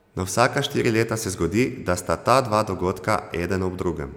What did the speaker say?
Na vsaka štiri leta se zgodi, da sta ta dva dogodka eden ob drugem.